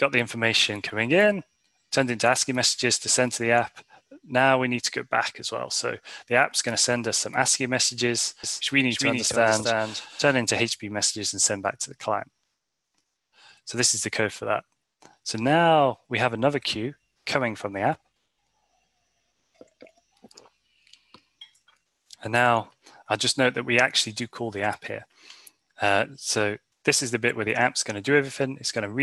got the information coming in, turned into ASCII messages to send to the app, now we need to go back as well. So the app's going to send us some ASCII messages, which we need to understand, turn into HTTP messages and send back to the client. So this is the code for that. So now we have another queue coming from the app. And now I'll just note that we actually do call the app here. Uh, so this is the bit where the app's going to do everything. It's going to